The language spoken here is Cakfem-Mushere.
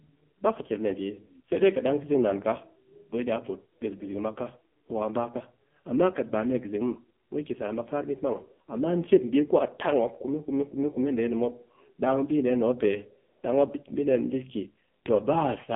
ba ka kel mee mbii sai dai kat gizing nan ka be ka iya put gis gizingmak ka, wa ka ba amma kat dang ba a mee gizing muw, ɓe ka ki ka sam mak ka bit mang. Amma jep mbi ku a tang mop kume kume, kume kume, kume dee ni mop, dang mbi dee ni mop di ki toh ba